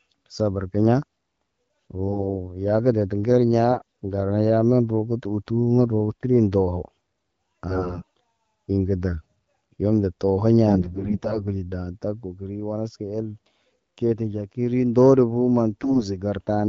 Sabar ke ya̰, oo ya ge de te ŋger ya̰, ŋgar o ya me ro gutu utu marwayd tri ndowaw, ha̰. Ḭ ge da, yoŋ te, tɔ ge ya̰ de gri tag gli da̰ tag, gogri waske el. Kete ja kiri ndo re u mant, tu ze gar ta